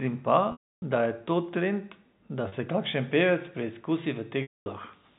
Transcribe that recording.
pa, da je to trend, da se kakšen pevec preizkusi v teh vodah.